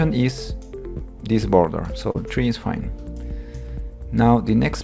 is this border so 3 is fine now the next